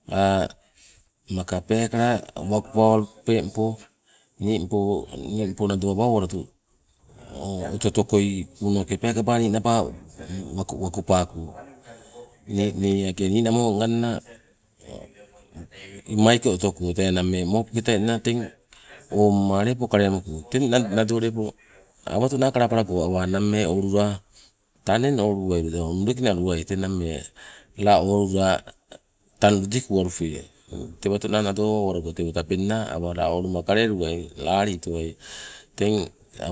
maka peekala wakupawalopeng po. Ningpo nado awa owatu oto oto koi kwnoke peekaba ninaba wakupako, nii age ninamo nganna lmaiko otoko tee nammee mopoketaina teng ongma lepo kale muko, teng mado lepo awatona kalapalago awa nammee olula tang taneno luwai loida, mudekina luwai, tee nammee la olula tang lidukuna lupe. Terato naa ngos ana owalago awo tabeng naa, awa la oluma kaleluwai, latitowai teng